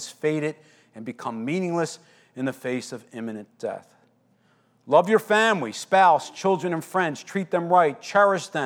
faded and become meaningless in the face of imminent death. Love your family, spouse, children, and friends. Treat them right. Cherish them.